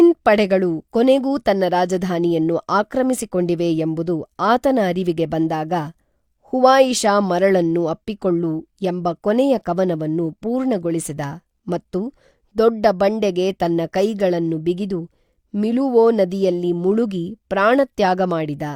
ಪಡೆಗಳು ಕೊನೆಗೂ ತನ್ನ ರಾಜಧಾನಿಯನ್ನು ಆಕ್ರಮಿಸಿಕೊಂಡಿವೆ ಎಂಬುದು ಆತನ ಅರಿವಿಗೆ ಬಂದಾಗ ಹುವಾಯಿಶಾ ಮರಳನ್ನು ಅಪ್ಪಿಕೊಳ್ಳು ಎಂಬ ಕೊನೆಯ ಕವನವನ್ನು ಪೂರ್ಣಗೊಳಿಸಿದ ಮತ್ತು ದೊಡ್ಡ ಬಂಡೆಗೆ ತನ್ನ ಕೈಗಳನ್ನು ಬಿಗಿದು ಮಿಲುವೋ ನದಿಯಲ್ಲಿ ಮುಳುಗಿ ಪ್ರಾಣತ್ಯಾಗ ಮಾಡಿದ